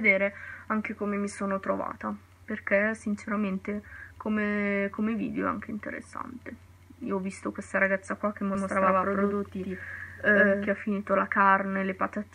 vedere anche come mi sono trovata perché sinceramente come, come video anche interessante. Io ho visto questa ragazza qua che mostrava prodotti eh, che ha finito la carne, le patatine,